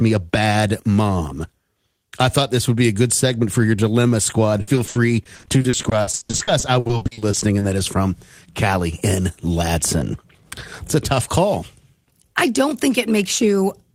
me a bad mom. I thought this would be a good segment for your dilemma squad. Feel free to discuss. Discuss. I will be listening, and that is from Callie in Ladson. It's a tough call. I don't think it makes you